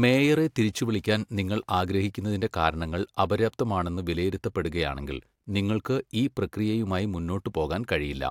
മേയറെ തിരിച്ചുവിളിക്കാൻ നിങ്ങൾ ആഗ്രഹിക്കുന്നതിന്റെ കാരണങ്ങൾ അപര്യാപ്തമാണെന്ന് വിലയിരുത്തപ്പെടുകയാണെങ്കിൽ, നിങ്ങൾക്ക് ഈ പ്രക്രിയയുമായി മുന്നോട്ട് പോകാൻ കഴിയില്ല.